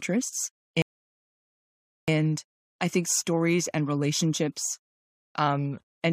interests. And I think stories and relationships um,